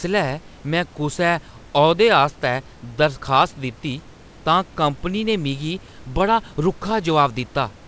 जिसलै में कुसै औह्दे आस्तै दरखास्त दित्ती, तां कंपनी ने मिगी बड़ा रुक्खा जवाब दित्ता